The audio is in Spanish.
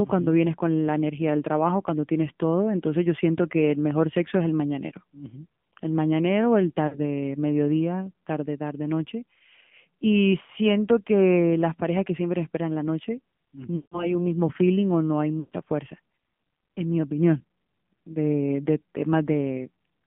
cuando vienes con la energía del trabajo, cuando tienes todo. Entonces yo siento que el mejor sexo es el mañanero. El mañanero, el tarde, mediodía, tarde, tarde, noche. Y siento que las parejas que siempre esperan la noche, no mismo feeling o no hay mucha fuerza, en mi opinión, de, temas de